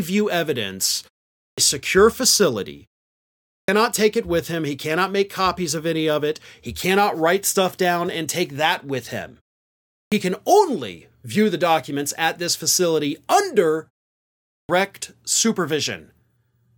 view evidence secure facility. He cannot take it with him. He cannot make copies of any of it. He cannot write stuff down and take that with him. he can only view the documents at this facility under direct supervision.